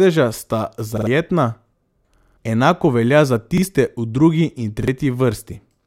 sedeža sta zajetna, enako velja za tiste v drugi in tretji vrsti.